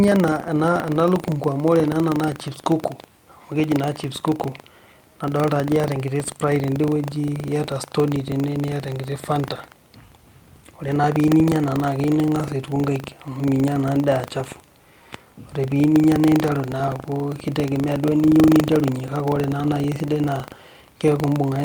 ena lukunku amu ore naa ena naa chips kuku amu keji naa chips kuku nadoolta ajo iyata enkiti Sprite tende, iyata Stony tene niyata enkiti fanta. Ore naa pii yieu ninya ena iyieu ninkasa aituku nkaik, amu minya naa endaa aachafu. Ore peeyieu ninya naa interu naa amu kitegemea duo ewoji niyieu ninterunyie, kake ore ewoji sidai keeku